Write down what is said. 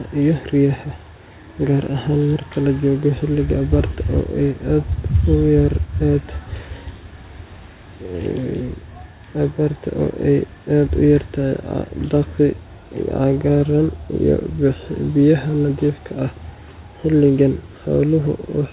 iyo riyaha, gaar ahaan marka la joogo xilliga abaarta, oo ay aad u yaraadaan daaqii cagaarnaa iyo biyihii nadiifka ahaa. Xilligan, xooluhu